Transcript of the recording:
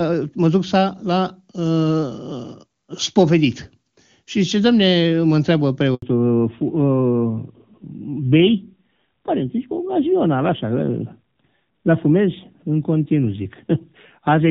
mă duc la, uh, spovedit. Și ce domne, mă întreabă preotul, fu, uh, bei? Părinte, zic, ocazional, așa, dar fumezi? În continuu, zic. Azi ai